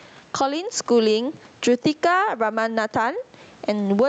Colin Schooling Juthika Ramanathan and